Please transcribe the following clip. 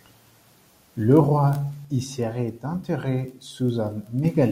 Le roi y serait enterré sous un mégalithe.